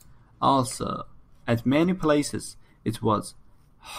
Also, at many places it was